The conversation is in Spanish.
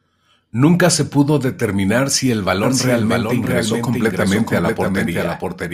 Nunca se pudo determinar si el balón realmente ingresó completamente a la portería.